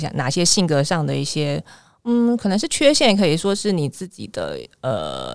想哪些性格上的一些，嗯，可能是缺陷，可以说是你自己的，呃，